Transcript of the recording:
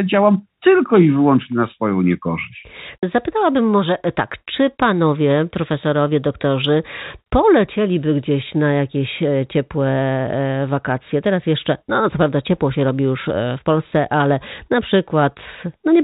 działam tylko i wyłącznie na swoją niekorzyść. Zapytałabym może e, tak, czy panowie, profesorowie, doktorzy polecieliby gdzieś na jakieś e, ciepłe e, wakacje? Teraz jeszcze, no co prawda ciepło się robi już w Polsce, ale na przykład, no nie